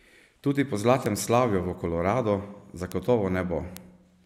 Tudi po zlatem slavju v Koloradu zagotovo ne bo.